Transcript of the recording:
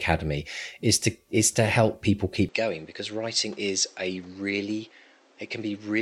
academy is to is to help people keep going because writing is a really it can be really